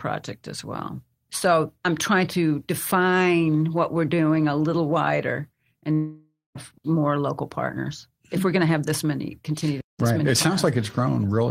project as well. So I'm trying to define what we're doing a little wider. And have more local partners if we're going to have this many continue. This right. Many it sounds like it's grown really